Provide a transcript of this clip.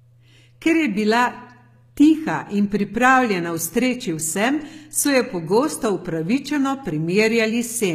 Ker je bila tiha in pripravljena ustreči vsem, so jo pogosto upravičeno primerjali s